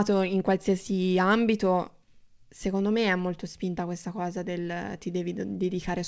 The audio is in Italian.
in qualsiasi ambito, secondo me è molto spinta questa cosa del ti devi dedicare